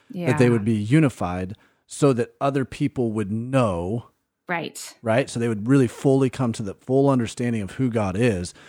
Yeah. That they would be unified so that other people would know. Right. Right. So they would really fully come to the full understanding of who God is.